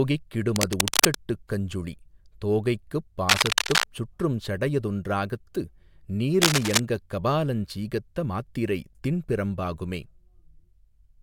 Yogic கிடுமது வுட்கட்டுக் கஞ்சுளி தோகைக்குப் பாசத்துப் சுற்றுஞ் சடையதொன்றாகத்து நீறணி யங்கக் கபாலஞ் சீகத்த மாத்திரை திண்பிரம் பாகுமே.